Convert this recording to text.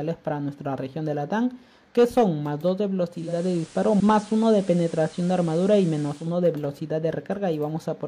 para nuestra región de la TAN que son más 2 de velocidad de disparo, más 1 de penetración de armadura y menos 1 de velocidad de recarga y vamos a por